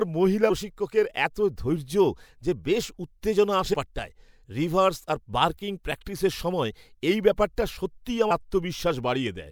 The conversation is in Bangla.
মহিলা প্রশিক্ষকের এত ধৈর্য যে বেশ উত্তেজনা আসে ব্যাপারটায়, রিভার্স আর পার্কিং প্র্যাকটিসের সময় এই ব্যাপারটা সত্যিই আমার আত্মবিশ্বাস বাড়িয়ে দেয়।